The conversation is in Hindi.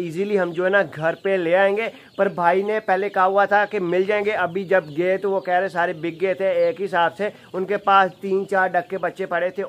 इजीली हम जो है ना घर पे ले आएंगे पर भाई ने पहले कहा हुआ था कि मिल जाएंगे अभी जब गए तो वो कह रहे सारे बिक गए थे एक ही हिसाब से उनके पास तीन चार डक के बच्चे पड़े थे